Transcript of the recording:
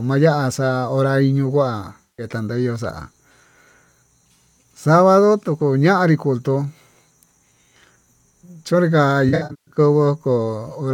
ayaxa'a hora ahi yuu kua atandeyuu kuá, sabado tukuu ñandii tukuu chonrika yandii tuku ko'o hora